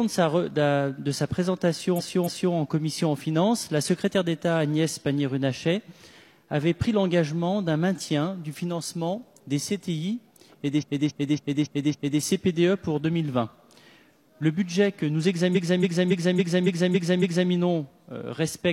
de sa, présentation en commission en finances, la secrétaire d'État Agnès Pannier-Runacher avait pris l'engagement d'un maintien du financement des CTI et des CPDE pour 2020. Le budget que nous examinons euh, respecte